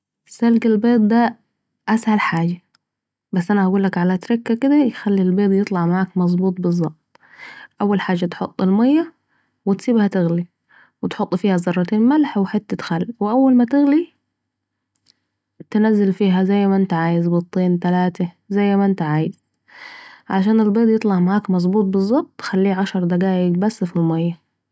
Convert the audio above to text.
سلق البيض دا اسهل حاجه بس أنا هقولك على تركة كده تخلي البيض يطلع معاك مظبوط بالظبط ، اول حاجه تحط الميه وتسيبها تغلي و تحط فيها ذرتين ملح وحتت خل وأول متغلي تنزل فيها زي ما أنت عايز بيضتين تلاته زي م أنت عايز علشان البيض يطلع معاك مظبوط بظبط خليه عشر دقايق بس في الميه